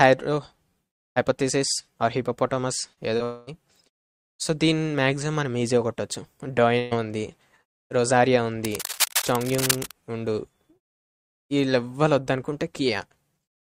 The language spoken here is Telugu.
హైడ్రో హైపథిసిస్ ఆర్ హిపోపోటమస్ ఏదో సో దీని మ్యాక్సిమం మనం ఈజీగా కొట్టచ్చు డోయినా ఉంది రొజారియా ఉంది చాంగ్యుంగ్ ఉండు ఈ లెవెల్ వద్దనుకుంటే కియా